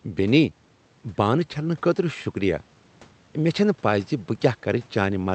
بیٚنی، بانہٕ چھلنہٕ خٲطرٕ شکریہ۔ مےٚ چھنہٕ پیی ز بہٕ کیٛاہ کرٕ چانہ